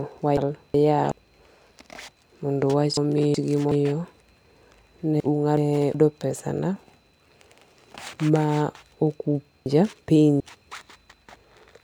wayal mondo uwach gimomiyo ne ung'ado pesana ma ok upenja